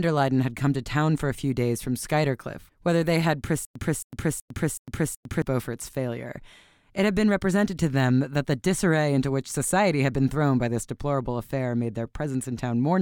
der Luyden had come to town for a few days from Skuytercliff, whether they had precipitately Beaufort's failure. It had been represented to them that the disarray into which society had been thrown by this deplorable affair made their presence in town more